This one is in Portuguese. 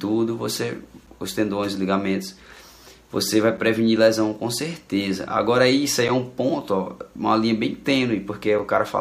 tudo, você os tendões, os ligamentos, você vai prevenir lesão com certeza. Agora isso aí é um ponto, ó, uma linha bem tênue, porque o cara fala: